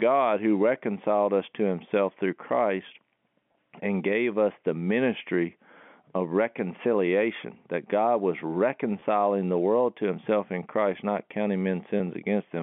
God who reconciled us to himself through Christ and gave us the ministry of reconciliation, that God was reconciling the world to himself in Christ, not counting men's sins against them.